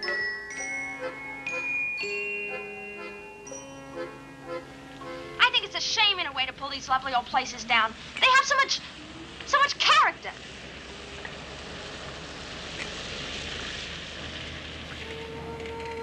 I think it's a shame in a way to pull these lovely old places down. They have so much, so much character.